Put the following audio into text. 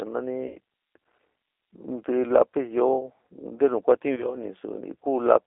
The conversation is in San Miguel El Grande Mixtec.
nani ntilii lapii io ntinu kuautionyo ni nasu lapi